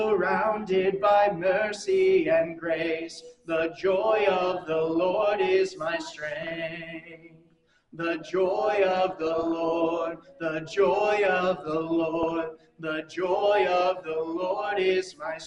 surrounded by mercy and grace. The joy of the Lord is my strength. The joy of the Lord, the joy of the Lord, the joy of the Lord is my